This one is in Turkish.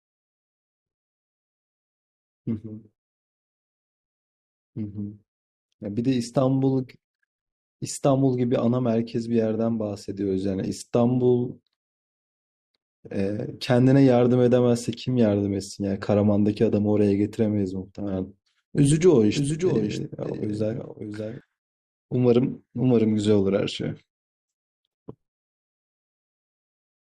hı hı, hı hı. Ya bir de İstanbul İstanbul gibi ana merkez bir yerden bahsediyoruz. Yani İstanbul e, kendine yardım edemezse kim yardım etsin? Yani Karaman'daki adamı oraya getiremeyiz muhtemelen. Üzücü o işte. E, o yüzden umarım umarım güzel olur her şey.